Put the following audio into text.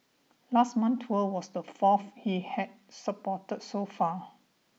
last month's tour was the fourth he has supported so far